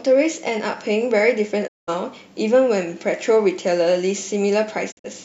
motorist end up paying very different amount even when petrol retailer list similar prices